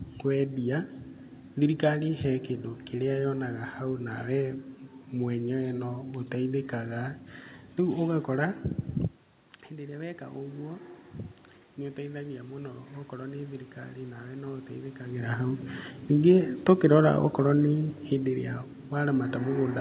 wendia thirikari he kĩndũ kĩrĩa yonaga hau nawe mwenyewe no ũteithĩkaga. Rĩu ũgakora hĩndĩ ĩrĩa weka ũguo nĩ ũteithagia mũno okorwo nĩ thirikari onawe no ũteithĩkagĩra hau. Ningĩ tũkĩrora tokorwo nĩ hĩndĩ ĩrĩa waramata mũgũnda